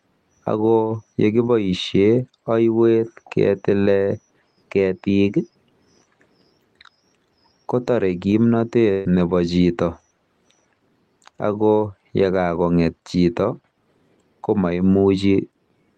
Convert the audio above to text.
ako yekiboishe aiwet ketile ketik, kotore kimnotet nepo chito ako yekakong'et chito ko maimuchi